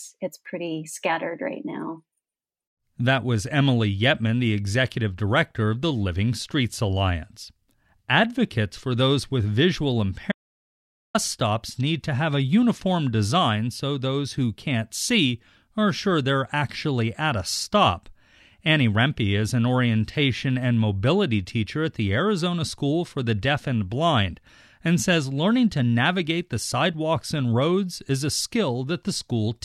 it's pretty scattered right now that was Emily Yetman the executive director of the Living Streets Alliance Advocates for those with visual impairments stops need to have a uniform design so those who can't see are sure they're actually at a stop. Annie Rempe is an orientation and mobility teacher at the Arizona School for the Deaf and Blind and says learning to navigate the sidewalks and roads is a skill that the school